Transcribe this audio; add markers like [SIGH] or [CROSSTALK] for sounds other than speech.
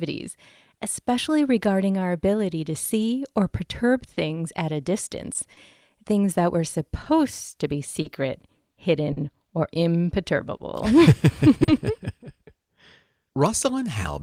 activities, especially regarding our ability to see or perturb things at a distance, things that were supposed to be secret, hidden, or imperturbable. [LAUGHS] Russell and Hal